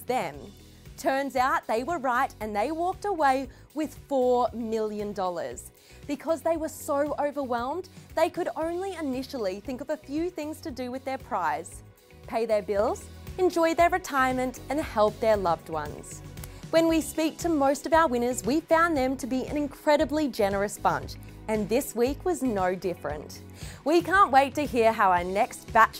them. Turns out they were right and they walked away with $4 million. Because they were so overwhelmed, they could only initially think of a few things to do with their prize pay their bills, enjoy their retirement, and help their loved ones. When we speak to most of our winners, we found them to be an incredibly generous bunch, and this week was no different. We can't wait to hear how our next batch